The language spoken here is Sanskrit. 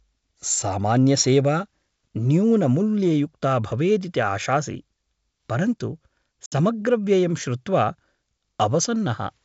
सामान्यसेवा न्यूनमूल्ययुक्ता भवेदिति आशासि, परन्तु समग्रव्ययं श्रुत्वा अवसन्नः